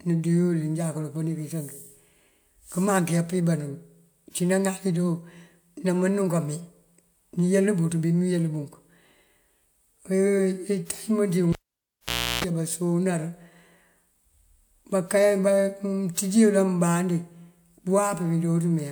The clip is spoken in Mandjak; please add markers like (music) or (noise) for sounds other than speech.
nënduwil nënjá kul pëni bí ţënkin këmaŋ keepiban nël. Uncí ŋal doo namënţú kabí nëyël bëţ bí mëyël bunk. (hesitation) ito imënţ yun basonar (hesitation) munţíj yël ambandi pëwáap bi jooţ meyá